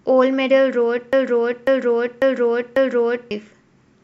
Old Middle Road Drive